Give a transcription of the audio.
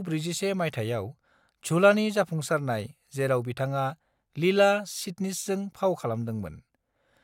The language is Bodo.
1941 माइथायाव झूलानि जाफुंसारनाय, जेराव बिथाङा लीला चिटनिसजों फाव खालामदोंमोन,